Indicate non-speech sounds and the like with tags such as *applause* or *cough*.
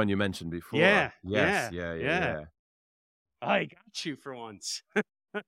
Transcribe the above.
one you mentioned before. Yeah. Yes. Yeah. Yeah. yeah. yeah. I got you for once. *laughs*